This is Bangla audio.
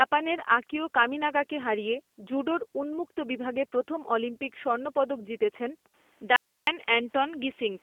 জাপানের আকিও কামিনাগাকে হারিয়ে জুডোর উন্মুক্ত বিভাগে প্রথম অলিম্পিক স্বর্ণপদক জিতেছেন ডাচম্যান অ্যান্টন গিসিঙ্ক।